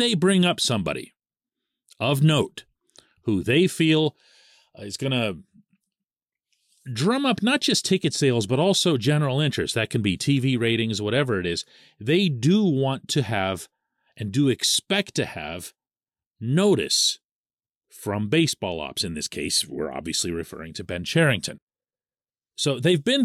they bring up somebody of note who they feel is going to drum up not just ticket sales, but also general interest. That can be TV ratings, whatever it is. They do want to have and do expect to have notice from baseball ops. In this case, we're obviously referring to Ben Cherington. So they've been